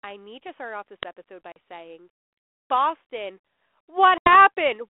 I need to start off this episode by saying, Boston, what happened?